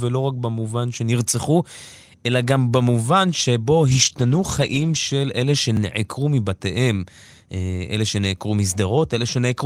ולא רק במובן שנרצחו, אלא גם במובן שבו השתנו חיים של אלה שנעקרו מבתיהם. אה, אלה שנעקרו משדרות, אלה שנעקרו